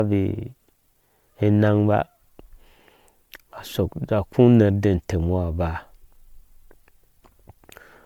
babɛ enang ba a shok ja kuh unerahde temuwah aba